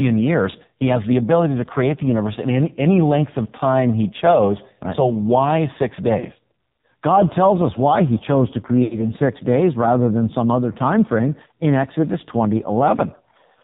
years. He has the ability to create the universe in any, any length of time he chose. Right. So why six days? God tells us why he chose to create six days rather than some other time frame in Exodus 20 11.